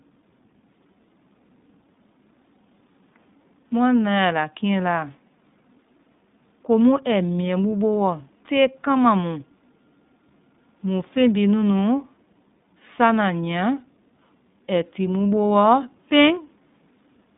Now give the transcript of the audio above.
Mua nae a la keŋ la, komu ai miɛ mu boɔ. Te kama mu mui feŋ bi nunu sana nia pɛŋ